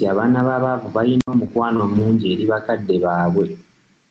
abaana b'abaavu bayina omukwano mungi eri bakadde baabwe.